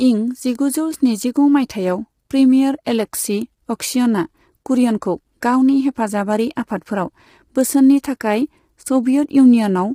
इं जिगुजौ स्निजिगु मायथाइयाव, प्रिमियर अलेक्सि क'श्यिनआ कुरियनखौ गावनि हेफाजाबारि आफादफोराव बोसोननि थाखाय स'भियेट इउनिय'नआव